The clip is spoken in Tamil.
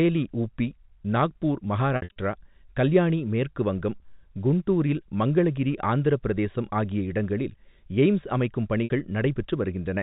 பரேலி உபி, நாக்பூர் மகாராஷ்ட்ரா, கல்யாணி மேற்கு வங்கம், குண்டூரில் மங்களகிரி ஆந்திரபிரதேசம் ஆகிய இடங்களில் எய்ம்ஸ்அமைக்கும் பணிகள் நடைபெற்று வருகின்றன.